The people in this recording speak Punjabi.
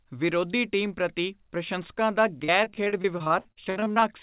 ਵਿਰੋਧੀ ਟੀਮ ਪ੍ਰਤੀ ਪ੍ਰਸ਼ੰਸਕਾਂ ਦਾ ਗ਼ੈਰ ਖੇਡ ਵਿਵਹਾਰ ਸ਼ਰਮਨਾਕ